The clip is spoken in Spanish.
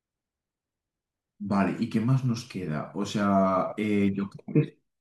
Vale, ¿y qué más nos queda? O sea, eh, yo creo que-